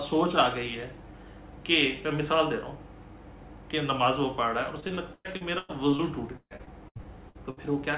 सोच आ गई है कि मैं मिसाल दे रहा हूं कि नमाज वो पढ़ रहा है और उसे लगता है कि मेरा वजू टूट गया है तो फिर वो क्या